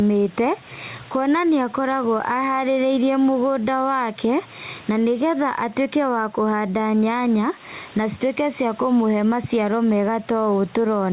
acirĩmĩte, kuonanĩakoragwo aharĩrirĩirie mũgũnda wake, na nĩgetha atuĩke wa kũhanda nyanya, na cituĩke cia kũmũhe maciaro mega ta ũũ tũrona,